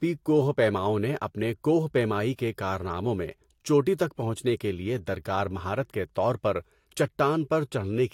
کوہ پیماؤں نے اپنے کوہ پیمائی کے کارناموں میں چوٹی تک پہنچنے کے لیے درکار مہارت کے طور پر چٹان پر چڑھنے